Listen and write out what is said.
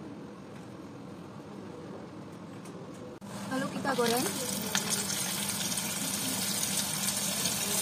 lalu kita goreng